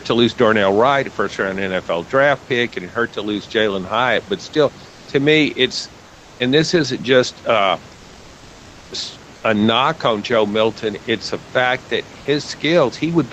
to lose Darnell Wright, a first round NFL draft pick, and it hurt to lose Jalen Hyatt. But still, to me, it's and this isn't just uh, a knock on Joe Milton. It's a fact that his skills, he would